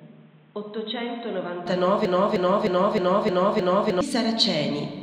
899 Saraceni,